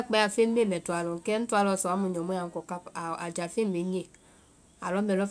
kpɛa feŋ bee mbɛ to a lɔŋ. Kɛ ŋ toa lɔɔ sɔɔ amu ŋ nyɔmɔɛ a ŋ kɔ ka- a jáfeŋ bee ŋnye i lɔ mbɛ